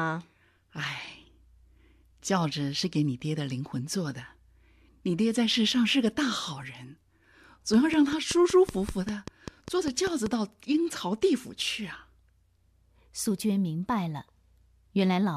吗？哎，轿子是给你爹的灵魂做的，你爹在世上是个大好人，总要让他舒舒服服的，坐着轿子到阴曹地府去啊。素娟明白了。原来老